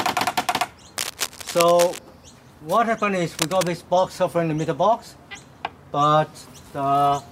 so what happened is we got this box of meter box, but the, uh,